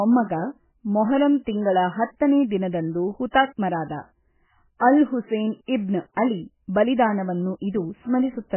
ಮೊಮ್ಮಗ, ಮೊಹರಂ ತಿಂಗಳ ಹತ್ತನೇ ದಿನದಂದು ಹುತಾತ್ಮರಾದ, ಅಲ್-ಹುಸೇನ್ ಇಬ್ನ್ ಅಲಿ ಬಲಿದಾನವನ್ನು ಇದು ಸ್ಮರಿಸುತ್ತದೆ.